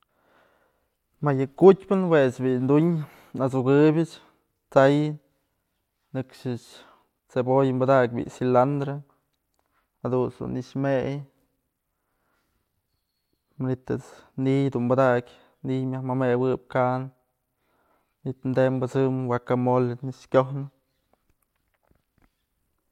Më yë ku'utpyën juech bi'i yën dunyë, at'sukëbyëch say nëkxëch cebolla padakyë bi'i cilandro jadun dun nëkx mey manytë ni'iy dun padakyë, ni'i myaj mëmëwëp ka'an manytë tembësëmnë huacamole nëkxë kyojnë.